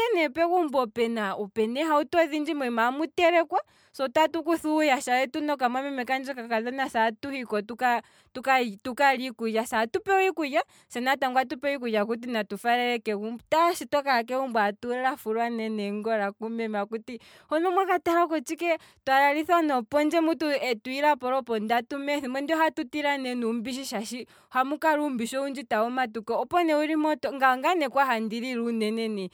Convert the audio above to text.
ne pegumbo puna eehauto odhindji, mooma amu telekwa, se atu kutha uuyasha nokamwameme kadhona se atu hiko tukalye, se atu pewa iikulya se natango atu pewa iikulya akuti natu faalele kegumbo, taaa, shi twakaha kegumbo atu lafulwa ne kumeme neengola akutiwa hono omwaka tala tshike, twa lalithwa nopendje esiku ndoka, kiimba etwiilapo lopo ndatu mpee, thimbo ndiya ohatu tila nuumbishi shaashi ohamu kala uumbishi owundji tawu amatuka, opo nee wuli mpoo. ngaye ongaye nee kwali handi lili uunene ne